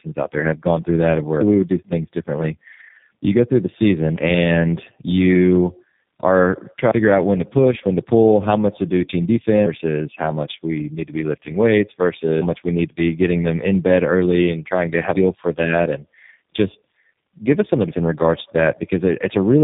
out there have gone through that of where we would do things differently you go through the season and you are trying figure out when to push, when to pull, how much to do team defense versus how much we need to be lifting weights versus much we need to be getting them in bed early and trying to have feel for that and just give us some advice in regards to that because it, it's a really